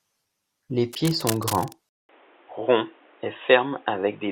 Les pieds sont grands, ronds et fermes avec des